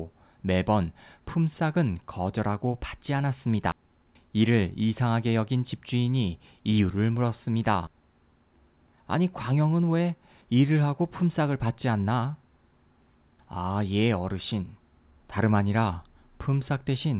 매번 품삯은 거절하고 받지 않았습니다. 이를 이상하게 여긴 집주인이 이유를 물었습니다. 아니, 광영은 왜 일을 하고 품삯을 받지 않나? 아, 예, 어르신. 다름 아니라 품삯 대신